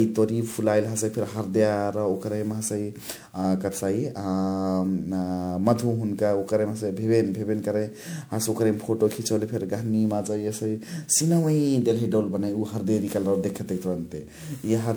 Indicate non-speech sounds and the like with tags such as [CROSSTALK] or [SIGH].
[UNINTELLIGIBLE] तोरिया फुलाइल हसइ फेनी हरदेयार ओकरही मा हसइ । [UNINTELLIGIBLE] कथ्कह्सइ [HESITATION] मधु हुनुका ओकरही मा भिभिन भिभिन करइ हसे ओकरही मा फोतो खिचोले फेनी जहनी माजा यसइ । सिनवै देलही दउल बनाइ उ हरदेरी कलरावा देखते कि तुरुन्ते । [NOISE] इ